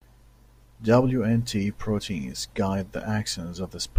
Wnt proteins guide the axons of the